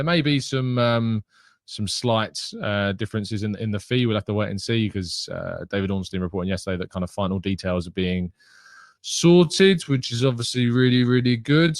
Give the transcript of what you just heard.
may be some um, some slight uh, differences in in the fee. We'll have to wait and see because uh, David Ornstein reporting yesterday that kind of final details are being sorted, which is obviously really really good.